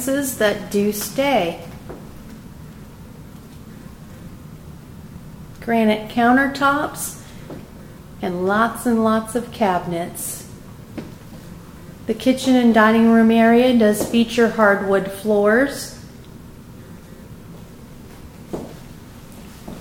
that do stay. Granite countertops and lots and lots of cabinets. The kitchen and dining room area does feature hardwood floors.